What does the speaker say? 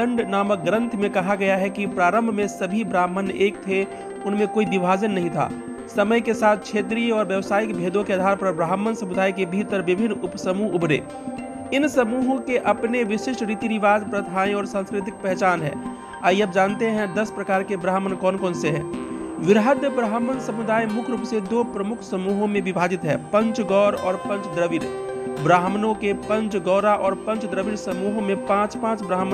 नामक ग्रंथ में कहा गया है कि प्रारंभ में सभी ब्राह्मण एक थे उनमें कोई विभाजन नहीं था समय के साथ क्षेत्रीय और व्यावसायिक भेदों के आधार पर ब्राह्मण समुदाय के भीतर विभिन्न उपसमूह उभरे इन समूहों के अपने विशिष्ट रीति रिवाज प्रथाएं और सांस्कृतिक पहचान है आइए अब जानते हैं दस प्रकार के ब्राह्मण कौन कौन से हैं विरहद ब्राह्मण समुदाय मुख्य रूप से दो प्रमुख समूहों में विभाजित है पंच गौर और पंच द्रविड़ ब्राह्मणों के पंच गौरा और पंच द्रविड़ समूहों में पांच पांच ब्राह्मण